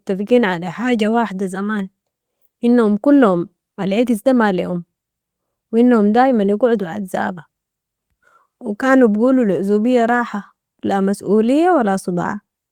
متفقين على حاجة واحدة زمان، انهم كلهم العرس ده ما ليهم، و انهم دايما يقعدوا عزابة و كانوا بقولوا العزوبية راحة لا مسؤلية ولا صداع